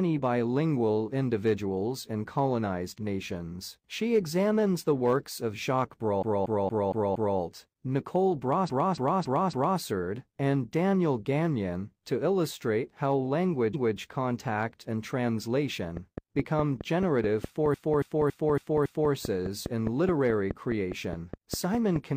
bilingual individuals in colonized nations. She examines the works of Jacques Brault, Nicole Brossard, and Daniel Gagnon to illustrate how language contact and translation become generative forces in literary creation. Simon